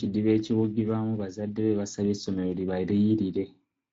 kidiba ekiwugirwamu bazadde be basabye essomero libaliyirire.